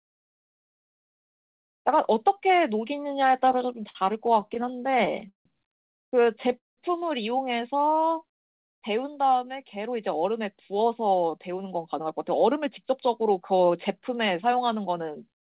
약간 어떻게 녹이느냐에 따라서 좀 다를 것 같긴 한데, 그 제품을 이용해서 데운 다음에 걔로 이제 얼음에 부어서 데우는 건 가능할 것 같아요. 얼음을 직접적으로 그 제품에 사용하는 거는